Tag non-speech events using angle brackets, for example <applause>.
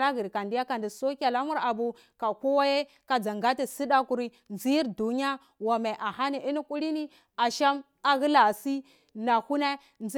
nagri <unintelligible> kanikati sidar si duniya wa mai chini kulini sham ahek si nahune